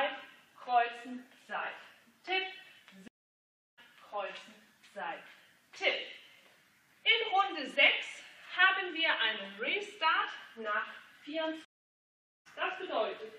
kreuzen, seit. Tipp, kreuzen, seit. Tipp. In Runde 6 haben wir einen Restart nach 24 Das bedeutet,